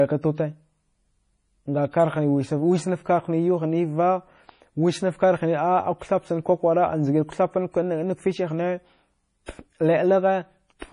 gwaika tuta nkarhne wisava visnafkar hniva yau hniva, wisnafkar hni a akuthaphni kwakwara anjgir kuthapan an kfiche hnee alai alagha